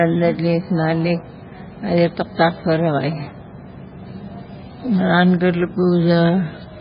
naalik, fnalik madi taktak faraxai aran ga laba uza,